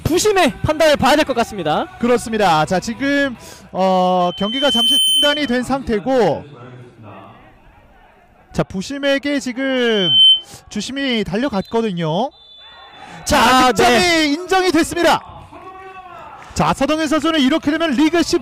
부심의 판단을 봐야 될 것 같습니다. 그렇습니다. 자 지금 어, 경기가 잠시 중단이 된 상태고 자 부심에게 지금 주심이 달려갔거든요. 자, 아, 네. 득점이 네. 인정이 됐습니다. 자, 서동현 선수는 이렇게 되면 리그